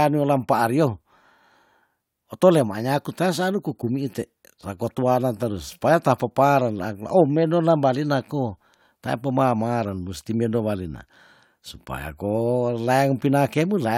wean welam paar yo otole maa nyaku tea san nuku kumiite sako tuana terus supaya ta pepaaren laak o moden la bilina ko tea pema mearen musti medo walina supaya ko laeng pina kemus laeng